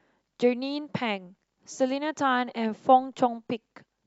Jernnine Pang Selena Tan and Fong Chong Pik